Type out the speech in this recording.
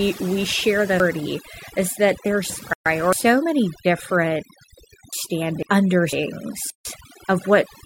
we we share this priority, is that there's so many different understandings of what